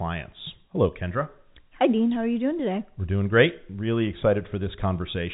clients. Hello, Kendra. Hi, Dean. How are you doing today? We're doing great. Really excited for this conversation.